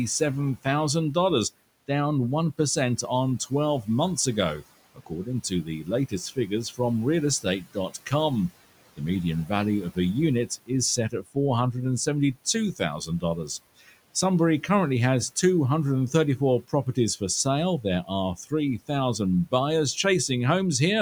$757,000, down 1% on 12 months ago, according to the latest figures from realestate.com. The median value of a unit is set at $472,000. Sunbury currently has 234 properties for sale. There are 3,000 buyers chasing homes here,